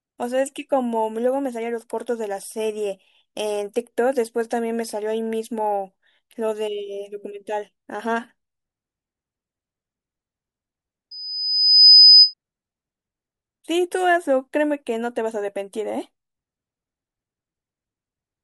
O sea, es que como luego me salían los cortos de la serie en TikTok, después también me salió ahí mismo lo de documental. Ajá. Sí, tú hazlo, créeme que no te vas a arrepentir, ¿eh?